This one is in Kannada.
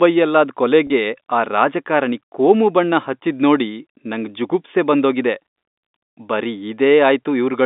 ಮುಂಬೈಯಲ್ಲಾದ್ ಕೊಲೆಗೆ ಆ ರಾಜಕಾರಣಿ ಕೋಮು ಬಣ್ಣ ಹಚ್ಚಿದ್ನೋಡಿ ನಂಗ್ ಜುಗುಪ್ಸೆ ಬಂದೋಗಿದೆ, ಬರೀ ಇದೇ ಆಯ್ತು ಇವ್ರ್ಗಳ್ದು.